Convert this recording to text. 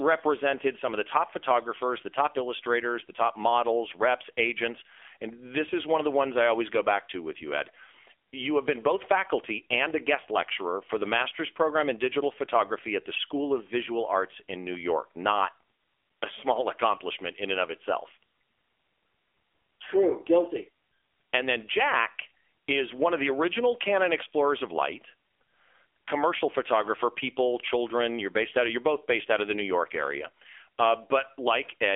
represented some of the top photographers, the top illustrators, the top models, reps, agents. And this is one of the ones I always go back to with you, Ed. You have been both faculty and a guest lecturer for the master's program in digital photography at the School of Visual Arts in New York. Not a small accomplishment in and of itself. True, guilty. And then Jack is one of the original Canon explorers of light, commercial photographer, people, children. You're based out of, you're both based out of the New York area. Uh, but like Ed,